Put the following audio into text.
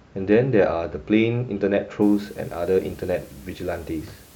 and then there are the plain internet trolls and other internet vigilantes